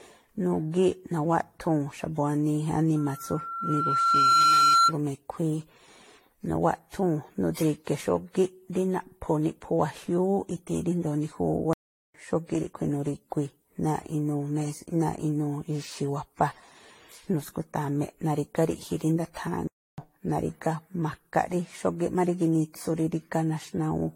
Nugíꞌ, nawáꞌthuu̱n xa̱bu̱ wanii áni̱ma̱s tsú nigu̱xi̱i̱nlú má ana̱ꞌlú mekhuíí. Nawáꞌthuu̱n nudrige̱ xógíꞌ rí naꞌphu̱, niꞌphu̱ wajiúúꞌ ithi, ríjndo̱o nijúwá Xógíꞌ ríꞌkhui̱ nuri̱guii̱, náa̱ꞌ inuu més náa̱ꞌ inuu ixi̱ wapa. Nusku̱ta̱me̱ꞌ, narígá ri̱ꞌji̱ rí ndathaŋuu, narigá makaꞌ rí, xógíꞌ má rí ginitsu rí rígá naxná awúún